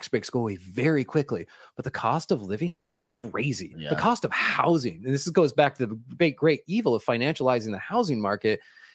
breaks go away very quickly. But the cost of living crazy. Yeah. The cost of housing, and this goes back to the great evil of financializing the housing market.